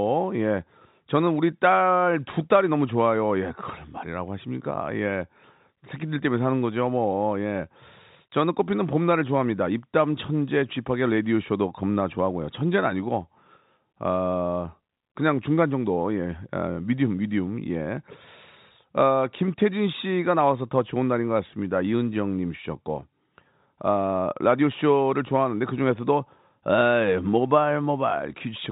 예. 저는 우리 딸, 두 딸이 너무 좋아요. 예, 그런 말이라고 하십니까? 예. 새끼들 때문에 사는 거죠, 뭐, 예. 저는 꽃피는 봄날을 좋아합니다. 입담 천재 쥐파게 라디오쇼도 겁나 좋아하고요. 천재는 아니고, 아, 어, 그냥 중간 정도, 예. 아, 미디움, 미디움, 예. 아, 김태진 씨가 나와서 더 좋은 날인 것 같습니다. 이은정 님 주셨고. 아, 라디오 쇼를 좋아하는데 그 중에서도 에이, 모발 모발 퀴즈쇼